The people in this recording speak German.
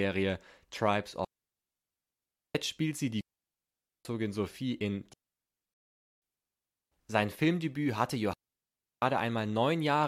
Tribes of Jetzt spielt sie die Erzherzogin Sophie in Sein Filmdebüt hatte Johannes gerade einmal neun Jahren